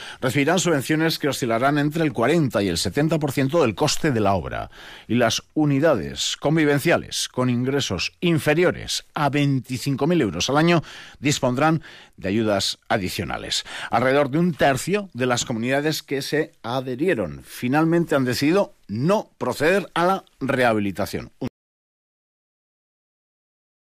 Recibirán subvenciones que oscilarán entre el 40 y el 70% del coste de la obra. Y las unidades convivenciales con ingresos inferiores Superiores a 25.000 euros al año dispondrán de ayudas adicionales. Alrededor de un tercio de las comunidades que se adherieron finalmente han decidido no proceder a la rehabilitación, un